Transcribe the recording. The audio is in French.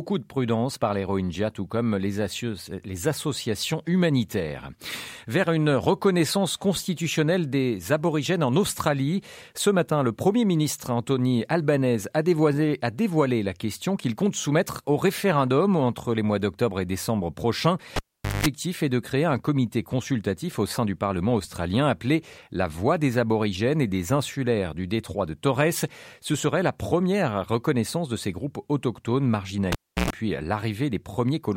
beaucoup de prudence par les Rohingyas, tout comme les, les associations humanitaires. Vers une reconnaissance constitutionnelle des aborigènes en Australie, ce matin, le Premier ministre Anthony Albanese a dévoilé la question qu'il compte soumettre au référendum entre les mois d'octobre et décembre prochains. L'objectif est de créer un comité consultatif au sein du Parlement australien appelé la Voix des aborigènes et des insulaires du détroit de Torres. Ce serait la première reconnaissance de ces groupes autochtones marginalisés depuis l'arrivée des premiers colons